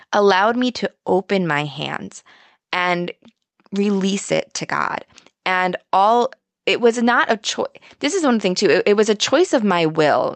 allowed me to open my hands and release it to God. And all it was not a choice. This is one thing too. It, it was a choice of my will,